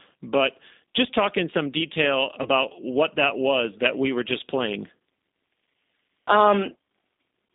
but just talk in some detail about what that was that we were just playing. Um,